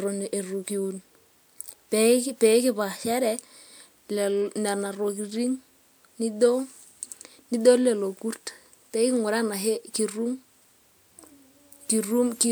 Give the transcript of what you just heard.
eton eitu kiun, pee kipaashare, nena tokitin, nijo lelo kurt, pee eking'uraa